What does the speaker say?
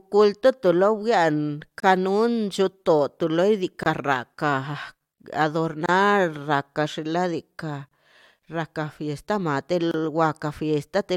kulto lobian kan nocho to wa to loi rikala laka adornar laka xinladika raka fiesta te